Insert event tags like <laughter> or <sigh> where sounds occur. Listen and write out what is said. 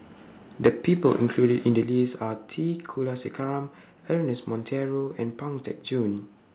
The People <noise> included in The list Are T Kulasekaram Ernest Monteiro and Pang Teck Joon